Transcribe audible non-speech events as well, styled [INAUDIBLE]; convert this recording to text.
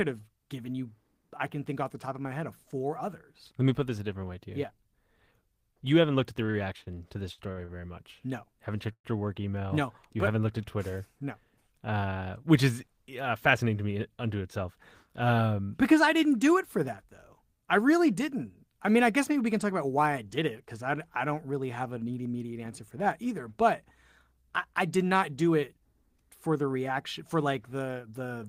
have given you I can think off the top of my head of four others. Let me put this a different way to you. Yeah. You haven't looked at the reaction to this story very much. No. Haven't checked your work email. No. You but, haven't looked at Twitter. [LAUGHS] No. Uh, which is uh, fascinating to me unto itself. Um, because I didn't do it for that though. I really didn't. I mean, I guess maybe we can talk about why I did it because I, I don't really have an immediate answer for that either. But I, I did not do it for the reaction for like the the,